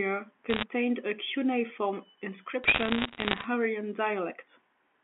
contained a cuneiform inscription in Hurrian dialect.